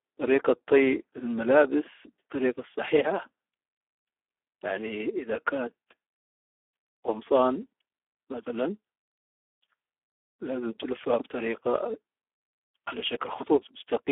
طريقة طي الملابس الطريقة الصحيحة، يعني إذا كانت قمصان مثلا لاز تلفها بطريقة على شكل خطوط مستقيمة